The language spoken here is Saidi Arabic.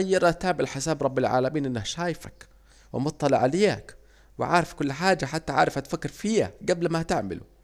تعمل حساب رب العالمين انه شايفك ومطلع عليك وعارف كل حاجة وعارف هتفكر فييه جبل ما تعمله